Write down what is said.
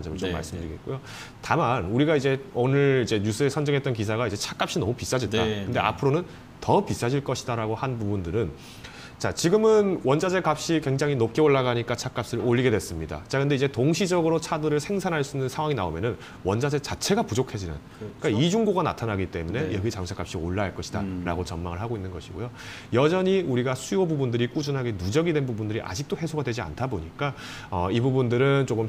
점을 네. 좀 네. 말씀드리겠고요. 다만 우리가 이제 오늘 이제 뉴스에 선정했던 기사가 이제 차값이 너무 비싸졌다. 네. 근데 네. 앞으로는 더 비싸질 것이다라고 한 부분들은 자, 지금은 원자재 값이 굉장히 높게 올라가니까 차값을 올리게 됐습니다. 자, 근데 이제 동시적으로 차들을 생산할 수 있는 상황이 나오면은 원자재 자체가 부족해지는 그러니까 그렇죠. 그러니까 이중고가 나타나기 때문에 네. 여기 장차값이 올라갈 것이다라고 음. 전망을 하고 있는 것이고요. 여전히 우리가 수요 부분들이 꾸준하게 누적이 된 부분들이 아직도 해소가 되지 않다 보니까 어, 이 부분들은 조금